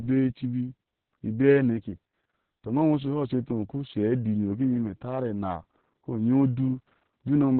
beyi ilibi i bea aneke tɔ ama iŋo u shu han u ceti iŋo uku shi adi, doki inyime inere etar ko enaa ko ino nyi odu u jé unom e mbɔɔ